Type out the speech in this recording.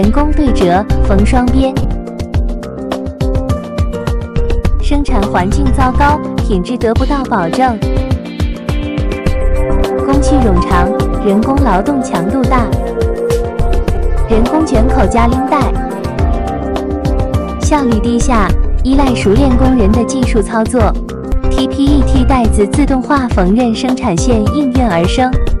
人工对折缝双边。生产环境糟糕，品质得不到保证，工序冗长，人工劳动强度大。人工卷口加拎带，效率低下。依赖熟练工人的技术操作，TPET 袋子自动化缝纫生产线应运而生。